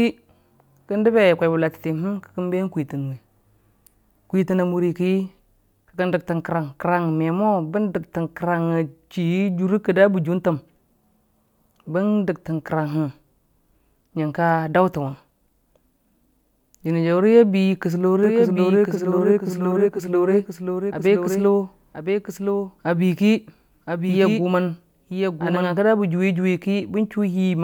ki kən dəbe kwai bə latəlyəmbe ki kən be en kwitən kwitən a mʊri ki, ki kən dəgtən kərang jʊre kida bə jʊ təm, bən dəgtən kəranghəng nyənka daulən wʊng jəni jauri hi a bi kəsə lore kəsəlore kəsəlorə a be kəsəlo a be bi ki, hi a gʊmən a nəngnga kida bə jʊwe- jʊwe ki bən chu hi,